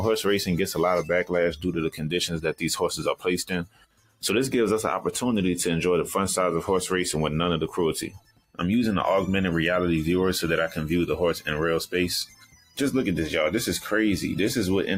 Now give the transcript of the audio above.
horse racing gets a lot of backlash due to the conditions that these horses are placed in, so this gives us an opportunity to enjoy the fun sides of horse racing with none of the cruelty. I'm using the augmented reality viewer so that I can view the horse in real space. Just look at this y'all, this is crazy. This is what